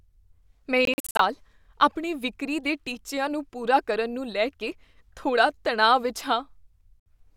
ਮੈਂ ਇਸ ਸਾਲ ਆਪਣੇ ਵਿਕਰੀ ਦੇ ਟੀਚਿਆਂ ਨੂੰ ਪੂਰਾ ਕਰਨ ਨੂੰ ਲੈ ਕੇ ਥੋੜ੍ਹਾ ਤਣਾਅ ਵਿੱਚ ਹਾਂ।